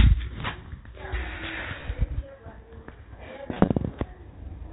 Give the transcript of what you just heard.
enkumoi elelero tenkaraki emodai enye